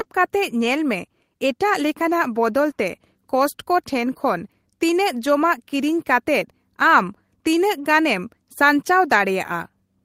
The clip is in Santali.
ᱠᱟᱛᱮᱜ ᱧᱮᱞᱢᱮ ᱮᱴᱟᱜ ᱞᱮᱠᱟᱱᱟᱜ ᱵᱚᱫᱚᱞ ᱛᱮ ᱠᱚᱥᱴᱠᱳ ᱴᱷᱮᱱ ᱠᱷᱚᱱ ᱛᱤᱱᱟᱹᱜ ᱡᱚᱢᱟᱜ ᱠᱤᱨᱤᱧ ᱠᱟᱛᱮᱜ ᱟᱢ ᱛᱤᱱᱟᱹᱜ ᱜᱟᱱ ᱮᱢ ᱥᱟᱧᱪᱟᱣ ᱫᱟᱲᱮᱭᱟᱜᱼᱟ ᱾